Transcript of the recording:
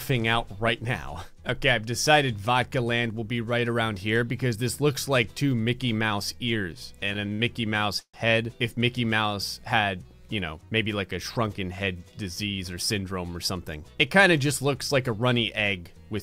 out right now. Okay, I've decided Vodka Land will be right around here because this looks like two Mickey Mouse ears and a Mickey Mouse head if Mickey Mouse had you know, maybe like a shrunken head disease or syndrome or something. It kind of just looks like a runny egg with